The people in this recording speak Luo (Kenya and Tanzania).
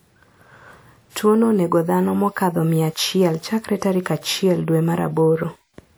Tuono onego dhano mokadho mia achiel chakre tarik achiel due mar aboro.